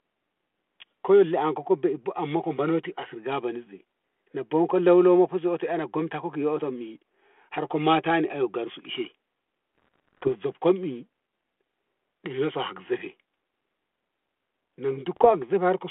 koyil banoti asir gaba zi na bon ka lau lau fa sota aka ki yoton mi har ko matan ni mer shi ishe to zob kom i ɗena har zefe nom din har zefe har ka